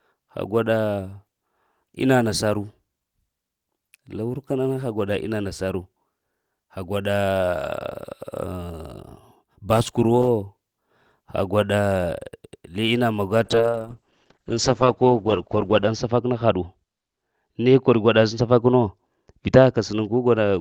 ita gwaɗa ina nasaru, la wurka na na ha gwada ina nasaru ha gwada baskur wo, ha gwada li ina magata tŋ safakwo, kor gwada ŋ safak na haɗu, ne kor gwaɗa safak nawo. vita ha ka sənənku